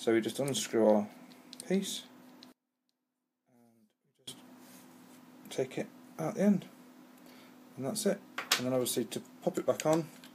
So we just unscrew our piece and we just take it out the end. And that's it. And then obviously to pop it back on